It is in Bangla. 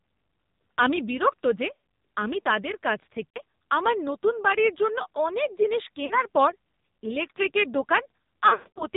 আমি বিরক্ত যে, আমি তাদের কাছ থেকে আমার নতুন বাড়ির জন্য অনেক জিনিস কেনার পর ইলেকট্রিকের দোকান আমাকে